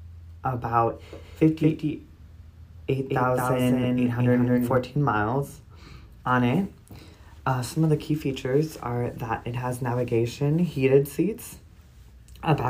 about 58,814 miles on it. Uh, some of the key features are that it has navigation, heated seats, a